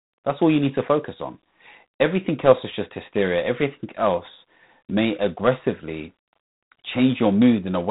That's all you need to focus on. Everything else is just hysteria. Everything else may aggressively change your mood in a way